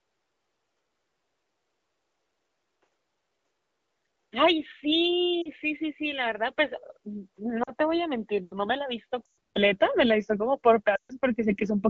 Ay, sí, sí, sí, sí. La verdad, pues n- no te voy a mentir, no me la he visto completa, me la he visto como por pedazos porque sé que es un